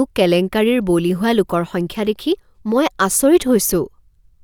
কেলেংকাৰীৰ বলি হোৱা লোকৰ সংখ্যা দেখি মই আচৰিত হৈছো।